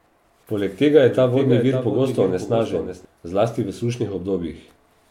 Poleg tega je ta vodni vir pogosto onesnažen, zlasti v sušnih obdobjih.